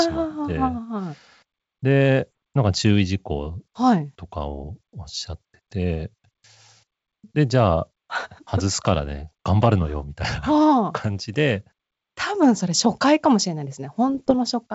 しまって、で、なんか注意事項とかをおっしゃってて、で、じゃあ、外すからね、頑張るのよ、みたいな感じで、多分それ初回かもしれないですね本当の初